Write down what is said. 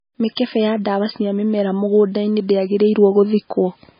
mĩkembe ya ndawa cia mĩmera mũgũnda-inĩ ndĩangĩrĩirwo ngũthikwo